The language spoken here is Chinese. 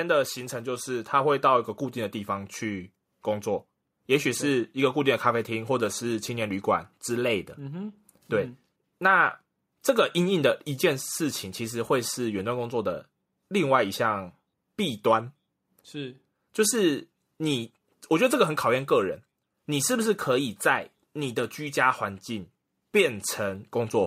的行程就是他会到一个固定的地方去工作，也许是一个固定的咖啡厅或者是青年旅馆之类的。嗯哼，对。那这个阴影的一件事情，其实会是远端工作的另外一项弊端，是就是你，我觉得这个很考验个人，你是不是可以在你的居家环境变成工作